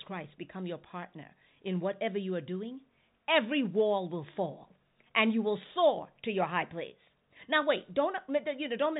Christ become your partner in whatever you are doing, every wall will fall and you will soar to your high place. Now wait, don't you know, don't